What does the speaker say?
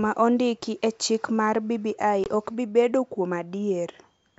ma ondiki e chik mar BBI ok bi bedo, kuom adier,